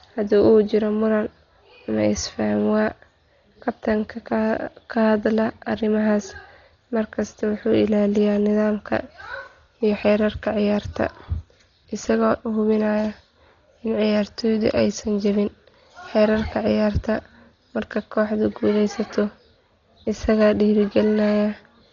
hadii uu jiro muran ama isfaham waa kabtanka ka hadla arrimahaas markasta wuxuu ilaaliyaa nidaamka iyo xeerarka ciyaarta isagoo u hubinaya in ciyaartoydu aysan jebin xeerarka ciyaarta marka kooxdu guuldareysato isagaa dhiirrigelinaya